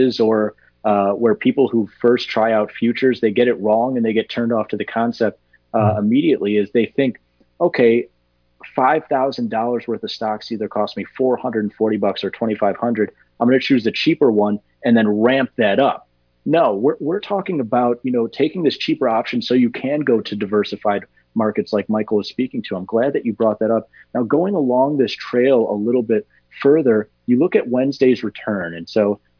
or uh, where people who first try out futures they get it wrong and they get turned off to the concept uh, mm-hmm. immediately is they think okay $5000 worth of stocks either cost me 440 bucks or 2500 i'm going to choose the cheaper one and then ramp that up no we're, we're talking about you know taking this cheaper option so you can go to diversified markets like Michael was speaking to. I'm glad that you brought that up. Now, going along this trail a little bit further, you look at Wednesday's return. And so